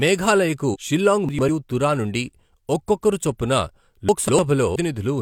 మేఘాలయకు షిల్లాంగ్ మరియు తురా నుండి ఒక్కొక్కరు చొప్పున లోక్సభలో ప్రతినిధులు